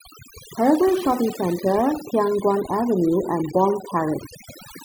Paragon Shopping Centre Khiang Guan Avenue and Bond Terrace